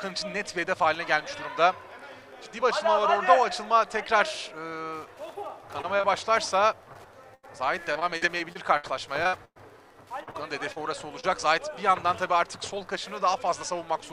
için net bir hedef haline gelmiş durumda. Ciddi bir açılma var orada. O açılma tekrar e, kanamaya başlarsa Zahit devam edemeyebilir karşılaşmaya. Furkan'ın hedefe orası olacak. Zahit bir yandan tabii artık sol kaşını daha fazla savunmak